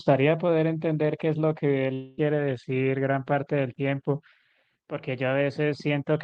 gustaría poder entender qué es lo que él quiere decir gran parte del tiempo. porque yo a veces siento